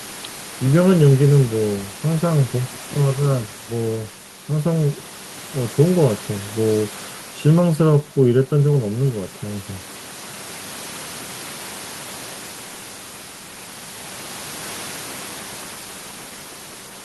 이병헌 연기는 뭐 항상 볼 때마다 뭐 항상 어, 좋은 것 같아. 뭐 실망스럽고 이랬던 적은 없는 것 같아 항상.